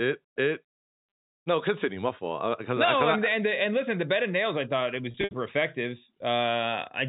It it no, continue. My fault. I, no, and, I, and, the, and listen, the bed of nails. I thought it was super effective. Uh, I